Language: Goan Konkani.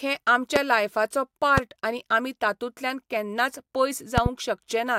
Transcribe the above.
हें आमच्या लायफाचो पार्ट आनी आमी तातूंतल्यान केन्नाच पयस जावूंक शकचे नात.